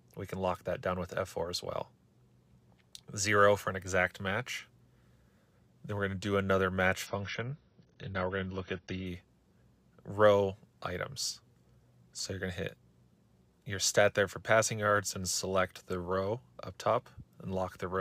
we can lock that down with F4 as well. Zero for an exact match. Then we're going to do another match function. And now we're going to look at the row items. So you're going to hit your stat there for passing yards and select the row up top and lock the row